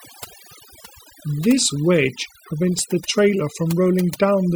This wedge prevents the trailer from rolling down the